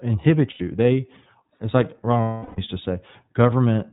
inhibit you. They, it's like Ronald used to say, government